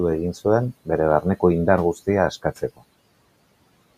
egin zuen bere barneko indar guztia askatzeko.